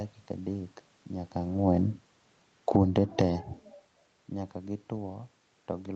dakika adek nyaka ang'wen kuonde tee nyaka gituo to